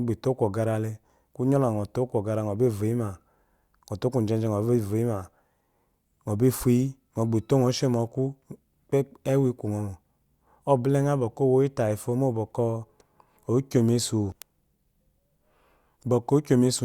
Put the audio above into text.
ngogbito kogarale inyolɔma ngo ko gara ngo wuyima ngo to kojeje ngo wuyima ngo bi fuyi ngo gbito ngo she mɔku ewu kungomo obule nga bwɔkwɔ owoyitamo bwɔkwɔ okyome fu bwɔkwɔ okyomesu